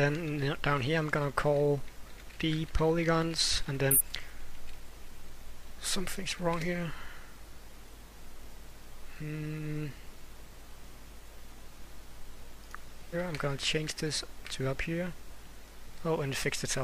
then down here I'm gonna call D polygons and then something's wrong here. Hmm. sure. I'm gonna change this to up here. Oh, and it fixed